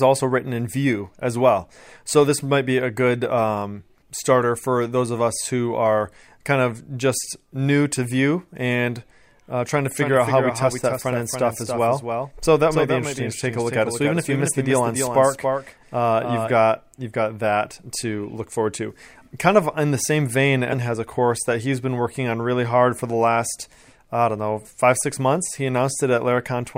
also written in Vue as well. So this might be a good um, starter for those of us who are kind of just new to Vue and uh, trying to figure out how we test that front end stuff as well. So that might be interesting to take a look at it. So even if you miss the deal on Spark, uh, you've got you've got that to look forward to. Kind of in the same vein as has a course that he's been working on really hard for the last I don't know five six months. He announced it at Laracon